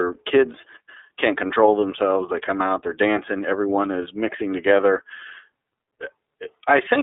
where kids can't control themselves. They come out, they're dancing, everyone is mixing together. I think